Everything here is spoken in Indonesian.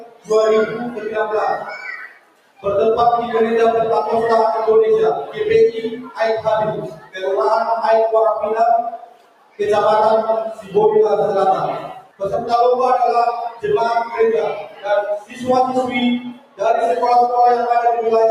2019. Bertempat di Gereja Pentakosta Indonesia, GPI Aik Habib, Kelurahan Aik Warapina, Kecamatan Sibolga Selatan. Peserta lomba adalah jemaat gereja dan siswa-siswi dari sekolah